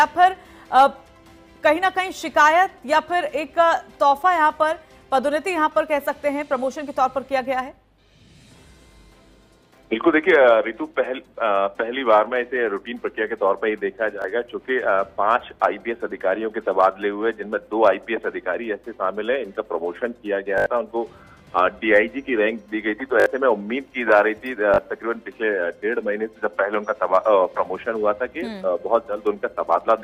फिर कहीं ना कहीं शिकायत या फिर एक तोहफा यहाँ पर पदोन्नति यहाँ पर कह सकते हैं प्रमोशन के तौर पर किया गया है बिल्कुल देखिए ऋतु पहल पहली बार में इसे रूटीन प्रक्रिया के तौर पर ये देखा जाएगा चूंकि पांच आईपीएस अधिकारियों के तबादले हुए जिनमें दो आईपीएस अधिकारी ऐसे शामिल हैं इनका प्रमोशन किया गया था उनको डीआईजी की रैंक दी गई थी तो ऐसे में उम्मीद की जा रही थी तकरीबन पिछले डेढ़ महीने से जब पहले उनका प्रमोशन हुआ था कि हम्म। बहुत जल्द उनका तबादला